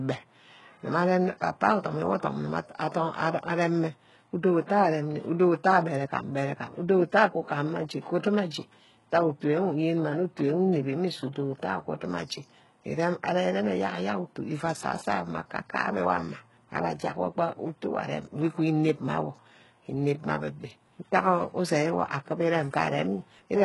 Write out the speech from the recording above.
ebe. papa yo udum-wor odum may je arem mme. udowo ute rem ni. udowo ute beregam. beregam udowo ute wunkamaje wunkamaje ntack uyen-mma nne utu wor je enbebi. mmísu udowor atte wuna aje. îrem arear îrem ayerk-ayerk utu abe asasor mme akakayo abe wor ama. abbe ajerk wor ba utu arem wor ígbe înem mma awor. înep mma abe. întack usa wor akiba îrem nge arear rem-rem îrem